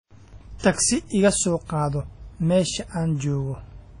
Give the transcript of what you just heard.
tagsi iga soo qaado meesha aan joogo